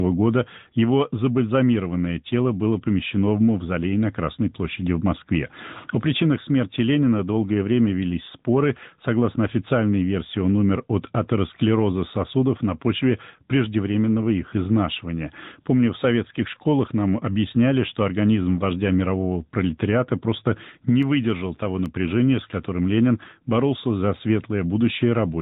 года его забальзамированное тело было помещено в мавзолей на Красной площади в Москве. О причинах смерти Ленина долгое время велись споры. Согласно официальной версии, он умер от атеросклероза сосудов на почве преждевременного их изнашивания. Помню, в советских школах нам объясняли, что организм вождя мирового пролетариата просто не выдержал того напряжения, с которым Ленин боролся за светлое будущее рабочих